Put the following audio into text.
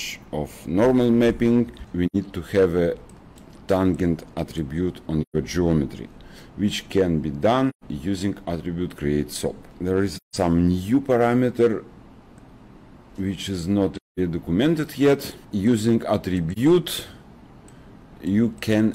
of normal mapping, we need to have a tangent attribute on geometry, which can be done using attribute create SOP. There is some new parameter which is not documented yet. Using attribute, you can